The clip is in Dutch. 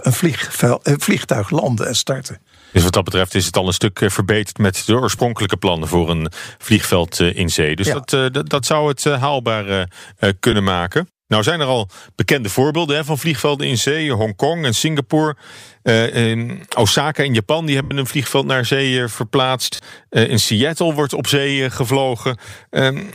een vliegtuig landen en starten. Dus wat dat betreft is het al een stuk eh, verbeterd met de oorspronkelijke plannen voor een eh, vliegveld eh, in zee. Dus dat, dat, zou het haalbaar kunnen maken. Nou zijn er al bekende voorbeelden hè, van vliegvelden in zee. Hongkong en Singapore. in Osaka in Japan die hebben een vliegveld naar zee verplaatst. in Seattle wordt op zee gevlogen. Uh,